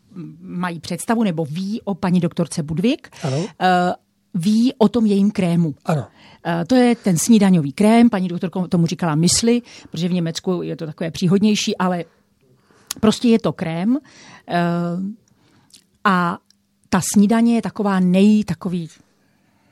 mají představu nebo ví o paní doktorce Budvik. Ano eh, ví o tom jejím krému. Ano. Eh, to je ten snídaňový krém, paní doktorka tomu říkala mysli, protože v Německu je to takové příhodnější, ale prostě je to krém. Eh, a ta snídaně je taková nej, takový